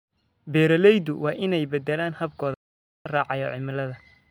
Beeraleydu waa inay beddelaan hababkooda la raacayo cimilada.